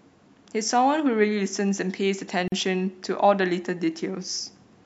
he's someone who really listens and pays attention to all the little details